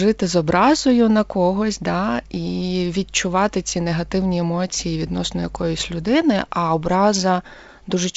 жити з образою на когось, да, і відчувати ці негативні емоції відносно якоїсь людини, а образа дуже